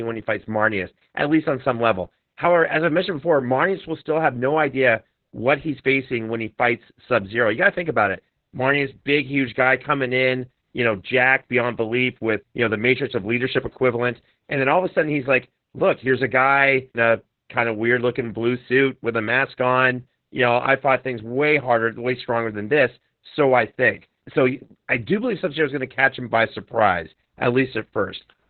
when he fights Marneus, at least on some level. However, as I've mentioned before, Marneus will still have no idea what he's facing when he fights Sub Zero. You got to think about it. Marneus, big, huge guy coming in, you know, Jack beyond belief with, you know, the Matrix of Leadership equivalent. And then all of a sudden he's like, look, here's a guy in a kind of weird looking blue suit with a mask on you know, I fought things way harder, way stronger than this. So I think. So I do believe Sub Zero is going to catch him by surprise, at least at first.